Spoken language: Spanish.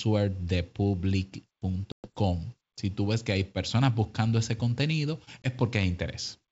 answerthepublic.com. Si tú ves que hay personas buscando ese contenido, es porque hay interés.